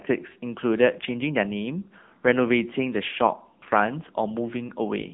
tactics included changing their name renovating the shopfront or moving away